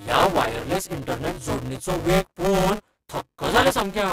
ह्या wireless internet जोडणेचो वेग पळोवन थक्क जालें सामकें हांव.